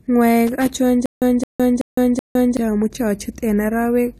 Ng'waek achon che che amuche achut eng' arawek